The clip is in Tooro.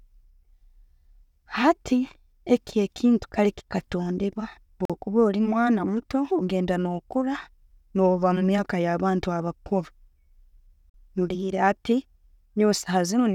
Hati ekyo ekintu kale chikatondebwa, bwokuba mwana muto, ogenda no kura no bara emyaka yabantu bakuru. Mbu hati nyowe